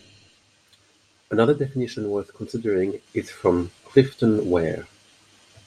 Another definition worth considering is from Clifton Ware.